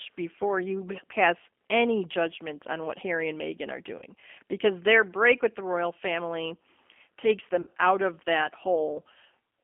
before you pass any judgment on what Harry and Meghan are doing because their break with the royal family takes them out of that whole